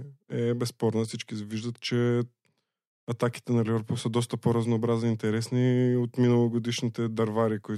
е безспорна. Всички виждат, че атаките на Ливърпул са доста по-разнообразни и интересни от миналогодишните дървари, които